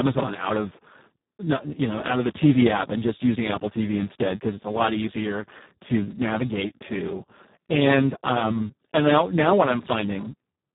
Amazon out of not you know out of the TV app and just using Apple TV instead because it's a lot easier to navigate to. And um, and now now what I'm finding,